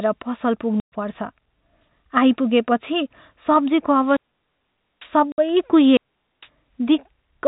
पसल पुग्नुपर्छ, आइपुगेपछि सब्जीको सबै कुहिएका। दिक्क